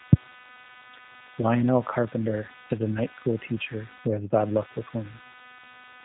Lionel Carpenter is a night-school teacher who has bad luck with women.